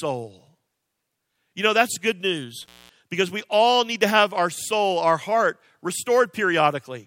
soul. You know, that's good news because we all need to have our soul, our heart restored periodically.